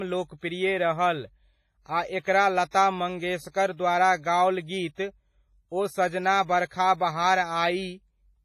लोकप्रिय रहल आ एकरा लता मंगेशकर द्वारा गाओल गीत 'ओ सजना बरखा बहार आई'